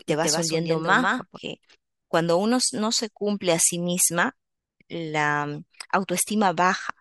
y te vas hundiendo más porque cuando uno s- no se cumple a sí misma, la autoestima baja.